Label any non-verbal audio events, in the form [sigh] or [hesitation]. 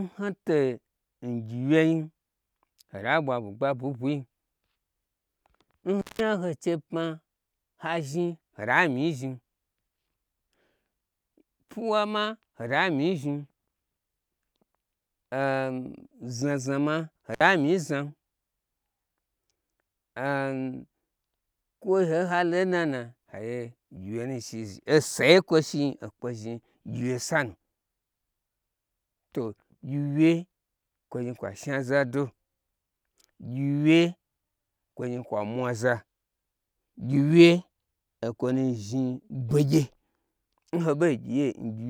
ntei ngyi wye im ho ta ɓwa bwugba bwui ɓwuim n nya hoi che pma ha zhni hota myi n zhnim, pwuwa ma hota myin zhinm, [hesitation] znazna ma hota myi n znam [hesitation] kwo ho ha lo nana hagye gyi wye nu shi osaye kwo shi kwo zhni gyi wye sanu to gyi wye kwo zhni kwa shna zado, gyi wye kwo zhni kwa mwaza, gyi wye okwonu zhni begye n hoɓei n gyi